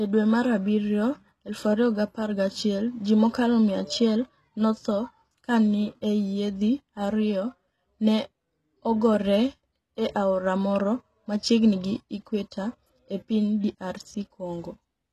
E dwe mar abiryo 2011, ji mokalo 100 notho kani e yiedhi ariyo ni e ogore e aora moro machiegnii gi Equateur e piniy DR Conigo.